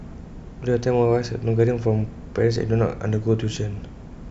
during our time most of us had no guidance from parents and did not undergo tuition